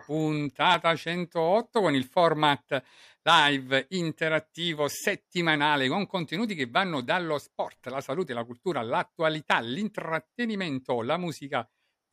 puntata 108 con il format live interattivo settimanale con contenuti che vanno dallo sport, la salute, la cultura, l'attualità, l'intrattenimento, la musica,